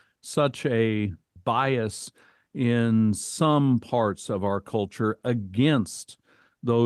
such a bias in some parts of our culture against those